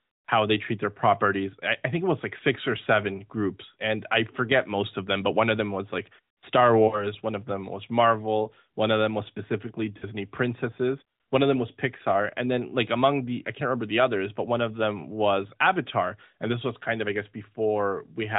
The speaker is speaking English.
how they treat their properties. I, I think it was like six or seven groups, and I forget most of them, but one of them was like Star Wars, one of them was Marvel, one of them was specifically Disney princesses, one of them was Pixar, and then like among the I can't remember the others, but one of them was Avatar, and this was kind of I guess before we had